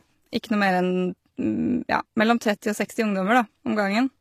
Ikke noe mer enn, ja, mellom tretti og seksti ungdommer, da, om gangen.